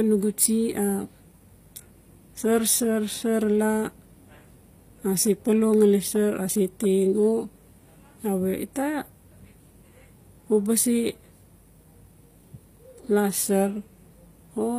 nugu tsie a sar-sar-sar laa ase palo ngali sar ase teng o awe ita ge ba se laa sar o